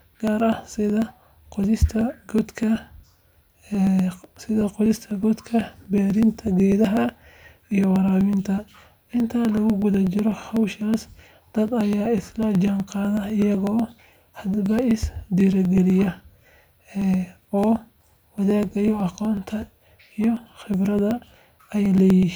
gaar ah sida qodista godadka, beerista geedaha, iyo waraabinta. Inta lagu guda jiro hawshaas, dadka ayaa isla jaanqaada iyagoo hadba is dhiirrigelinaya oo wadaagaya aqoonta iyo khibradda ay leeyihiin.